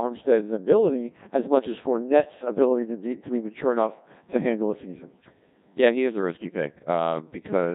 Armstead's ability as much as Fournette's ability to be, to be mature enough to handle a season. Yeah, he is a risky pick uh, because